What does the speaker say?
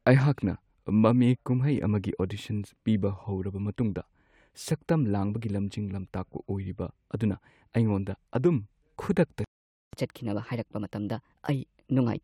ꯑꯩꯍꯥꯛꯅ ꯃꯃꯤ-ꯀꯨꯝꯍꯩ ꯑꯃꯒꯤ ꯑꯣꯗꯤꯁꯟ ꯄꯤꯕ ꯍꯧꯔꯕ ꯃꯇꯨꯡꯗ ꯁꯛꯇꯝ-ꯂꯥꯡꯕꯒꯤ ꯂꯝꯖꯤꯡ-ꯂꯝꯇꯥꯛꯄ ꯑꯣꯏꯔꯤꯕ ꯑꯗꯨꯅ ꯑꯩꯉꯣꯟꯗ ꯑꯗꯨꯝ ꯈꯨꯗꯛꯇ ꯆꯠꯈꯤꯅꯕ ꯍꯥꯢꯔꯛꯄ ꯃꯇꯝꯗ ꯑꯩ ꯅꯨꯡꯉꯥꯏꯇꯕ